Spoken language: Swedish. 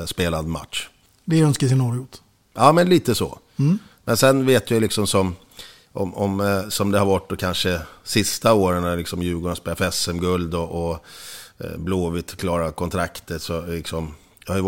eh, match. Det är önskescenariot. Ja, men lite så. Mm. Men sen vet jag liksom som om, om, eh, som det har varit då kanske sista åren när liksom Djurgården spelar SM-guld och, och eh, Blåvitt klarar kontraktet. Så liksom, det har ju